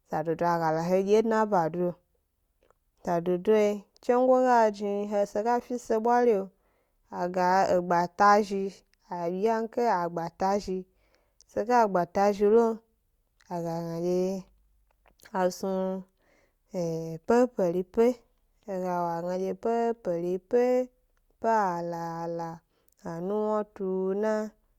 sadodo a ga la he ɗye dna bado, sadodo yi tsongo ga jni se ga fi he se ɓwari o a ga egba ta zhi aɓyiyanke a gba ta zhi, se ga gba ta zhi lo aga gna ɗye a snu e pe-peripe, he ga wo a gna ɗye p-peripe pa lala ha nuwna tu na